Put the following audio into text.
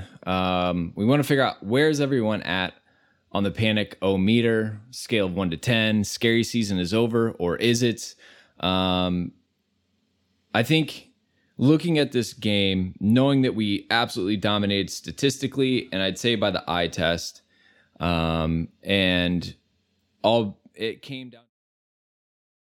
um, we want to figure out where's everyone at on the panic o meter scale of 1 to 10 scary season is over or is it um, i think looking at this game, knowing that we absolutely dominated statistically, and I'd say by the eye test, um, and all it came down to Rudiger not